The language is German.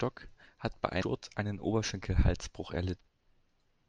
Stock hat bei einem Sturz einen Oberschenkelhalsbruch erlitten.